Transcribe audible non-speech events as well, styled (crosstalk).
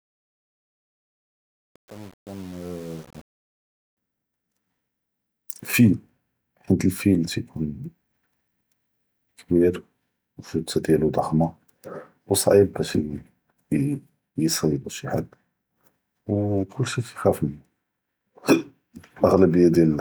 נהאר וואחד, נفضل יכון (hesitation) פיל מיתל אלפיל תיכון, כביר ו ויטה דיאלו דח’מה ו סכ’יב באש ייסיד שי חאד, ו כולשי כיחאפו, אע’ד’אביה דיאל